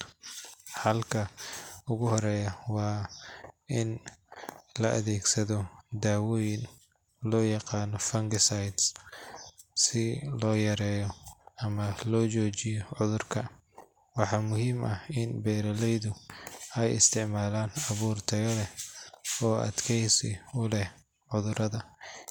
Xalka ugu horreeya waa in la adeegsado daawooyinka loo yaqaan fungicides si loo yareeyo ama loo joojiyo cudurka. Waxaa muhiim ah in beeraleydu ay isticmaalaan abuur tayo leh oo adkaysi u leh cudurada,